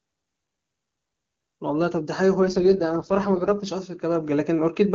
والله طب دي حاجة كويسة جدا أنا بصراحة ما جربتش قصر الكبابجا لكن أوركيد